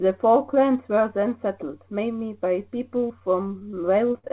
The Falklands were then settled, mainly by people from Wales